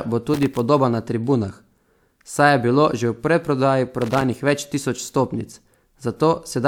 bo tudi podoba na tribunah, saj je bilo že v predprodaji prodanih več tisoč vstopnic, zato se